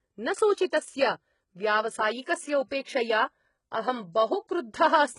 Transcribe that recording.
न सूचितस्य व्यावसायिकस्य उपेक्षया अहं बहु क्रुद्धः अस्मि।